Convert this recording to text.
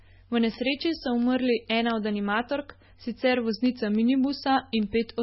V nesreči so umrli ena od animatork, sicer voznica minibusa, in pet